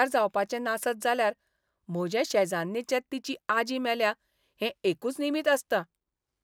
जावपाचें नासत जाल्यार म्हजे शेजान्नीचें तिची आजी मेल्या हें एकूच निमीत आसता.